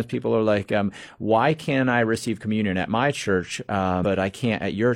people are like, um, why can I receive communion at my church, um, but I can't at your